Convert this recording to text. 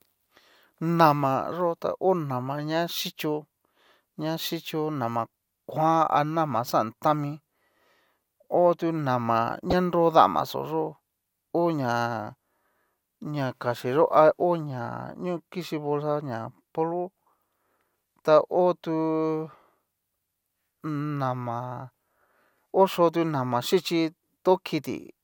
Nama yó ta ho nama na xhichio, ña xhichio nama kuan a nama xantami, ho tu nama ña nro damaxó yó, oña ña kachí yó a ho ña ña kixhi bolsa ña polvo, ta ho tú. nama oxhó u nama xhichi kiti